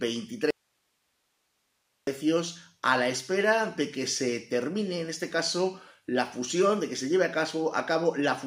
2023. precios a la espera de que se termine, en este caso, la fusión, de que se lleve a, cabo la